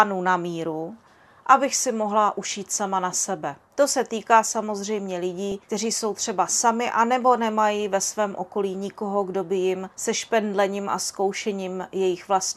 panu na míru, abych si mohla ušít sama na sebe. To se týká samozřejmě lidí, kteří jsou třeba sami anebo nemají ve svém okolí nikoho, kdo by jim se špendlením a zkoušením jejich vlastního